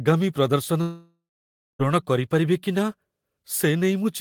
ଆଗାମୀ ପ୍ରଦର୍ଶନରେ ପୂରଣ କରିପାରିବେ କି ନା, ସେ ନେଇ ମୁଁ